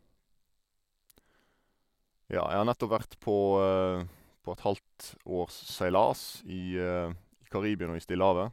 Ja, jeg har nettopp vært på på et halvt års seilas i i Karibien og i Stillehavet.